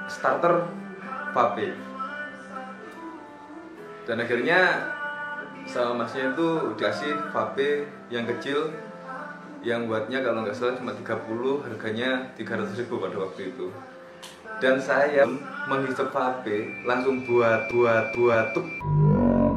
starter vape dan akhirnya sama masnya itu dikasih vape yang kecil yang buatnya kalau nggak salah cuma 30 harganya 300 ribu pada waktu itu dan saya pun menghisap hp langsung buat buat buat buat tuh